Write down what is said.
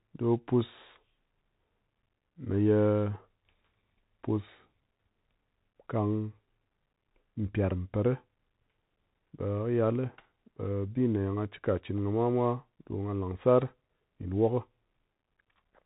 ɗo pus ma ye pus pyerm par ri ɓe kɨ yal li ɓe bi ngha chɨka chɨn kɨ mwa mwa ɓe ngha langsar ɗin wok,